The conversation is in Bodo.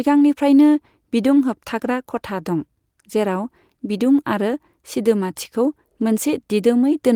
सिगांनिफ्रायनो बिदुं होबथाग्रा खथा दं, जेराव बिदुं आरो सिदोमाथिखौ मोनसे दिदोमै